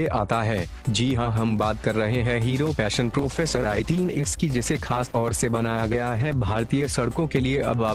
आता है जी हाँ हम बात कर रहे हैं हीरो फैशन प्रोफेसर आई तीन की जिसे खास और से बनाया गया है भारतीय सड़कों के लिए अब